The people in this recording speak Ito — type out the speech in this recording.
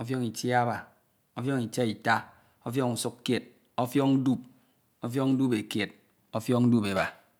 ọfañ itieaba, ọfiọñ ituskied, ọfañ itia ABA, ọfiọñ itaita, ọfiọñ ueukkied, ọfioñ dup ofan dupeael, ọfiọñ dupeba.